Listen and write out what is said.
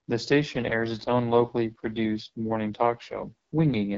The station airs its own locally produced morning talk show, Winging It!